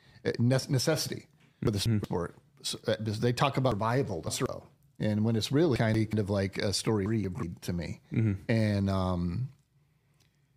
eh, necessity mm-hmm. for the sport. Uh, they talk about survival though, and when it's really kind of like a story of greed to me, mm-hmm. and um,